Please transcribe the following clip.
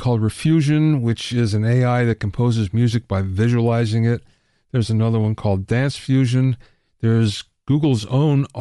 called Riffusion, which is an AI that composes music by visualizing it. There's another one called Dance Diffusion. There's Google's own